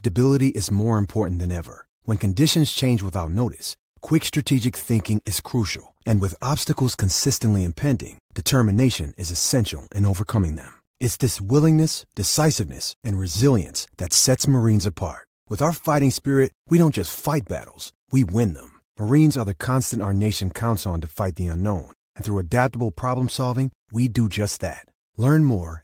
adaptability is more important than ever. When conditions change without notice, quick strategic thinking is crucial. And with obstacles consistently impending, determination is essential in overcoming them. It's this willingness, decisiveness, and resilience that sets Marines apart. With our fighting spirit, we don't just fight battles, we win them. Marines are the constant our nation counts on to fight the unknown. And through adaptable problem solving, we do just that. Learn more